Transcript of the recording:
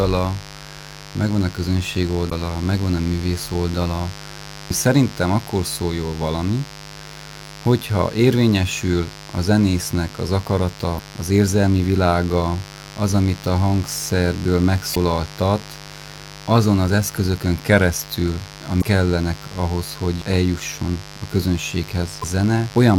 oldala, megvan a közönség oldala, megvan a művész oldala. Szerintem akkor szól jól valami, hogyha érvényesül a zenésznek az akarata, az érzelmi világa, az, amit a hangszerből megszólaltat, azon az eszközökön keresztül, amik kellenek ahhoz, hogy eljusson a közönséghez zene olyan